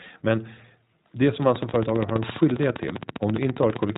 Men det som man alltså som företagare har en skyldighet till om du inte har ett